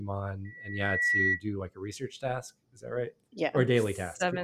Pokemon, and you had to do like a research task. Is that right? Yeah. Or daily task. Seven